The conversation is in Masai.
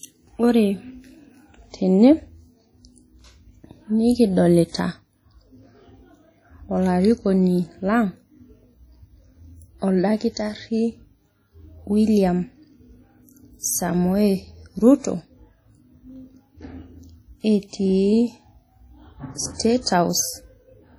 Ore tene nikidolita olarikoni lang' oldakitarri William Samoei Ruto etii statehouse